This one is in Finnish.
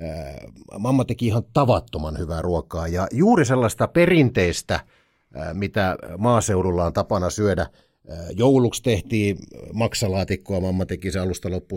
äh, mamma teki ihan tavattoman hyvää ruokaa ja juuri sellaista perinteistä, äh, mitä maaseudulla on tapana syödä – Jouluksi tehtiin maksalaatikkoa, mamma teki se alusta loppuun